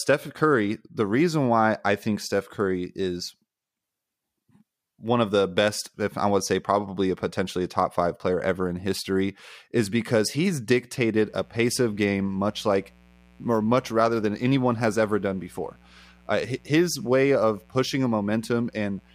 Steph Curry, the reason why I think Steph Curry is one of the best, if I would say probably a potentially a top five player ever in history, is because he's dictated a pace of game much like, or much rather than anyone has ever done before. Uh, his way of pushing a momentum and